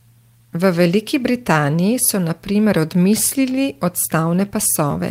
V Veliki Britaniji so na primer odmislili odstavne pasove.